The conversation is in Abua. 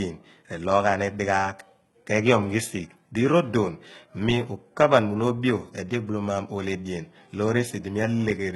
edaan kegiom risigh di rodon mi uka phan obiom ediegbolomam ole edean ro esidi mi aleghe